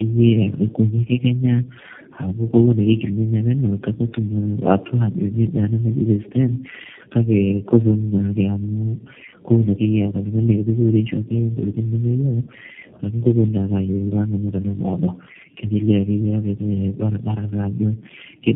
akeyie aikonyi ake Kenya kowon ake eikirnyanya peneu etu ake etum atua ajo nyo ana najoitoi stem kakee koponuu naake amu kowon akeye eata ltung'ani inia kuuresho entokitin nemeyeloo lakini koponu naake ayelou tang'amat nomoodo ketelie akeye ilokitii barbara ake ajo